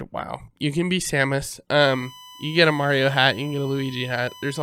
Wow. You can be Samus. Um, you get a Mario hat. You can get a Luigi hat. There's all